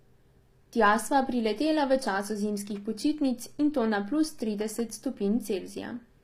Tja sva priletela v času zimskih počitnic, in to na plus trideset stopinj Celzija.